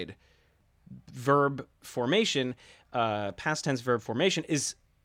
verb formation, uh, past tense verb formation, is